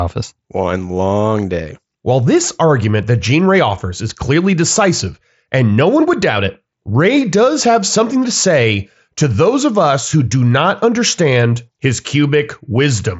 office. One long day. While this argument that Gene Ray offers is clearly decisive, and no one would doubt it, Ray does have something to say to those of us who do not understand his cubic wisdom.